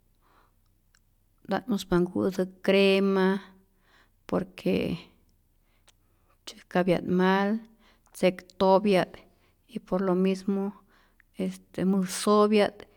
nta't muspa nku'tä crema por que tzyäjkapya't mal, tzek topya't y por lo mismo este mäsopya't